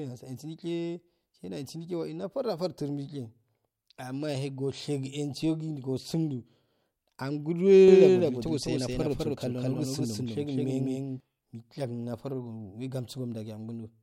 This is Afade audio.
house insijiche china insi jiche wa iye nafar nafar turum jicheamma yahe ushen gi insiyogi go sun ju ggolweja gojili goto gosehe nafar so kal nognsun jo mushegimen mechagin afar owe gamsu gom ja ji angundo.